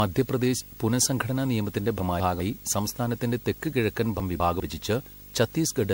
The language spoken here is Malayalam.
മധ്യപ്രദേശ് പുനഃസംഘടനാ നിയമത്തിന്റെ ഭാഗമായി സംസ്ഥാനത്തിന്റെ തെക്കുകിഴക്കൻ ഭാഗം വിഭജിച്ച് ഛത്തീസ്ഗഡ്